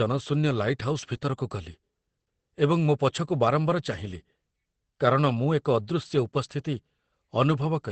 ଜନଶୂନ୍ୟ ଲାଇଟ୍‌ହାଉସ୍ ଭିତରକୁ ଗଲି, ଏବଂ ମୋ ପଛକୁ ବାରମ୍ବାର ଚାହିଁଲି କାରଣ ମୁଁ ଏକ ଅଦୃଶ୍ୟ ଉପସ୍ଥିତି ଅନୁଭବ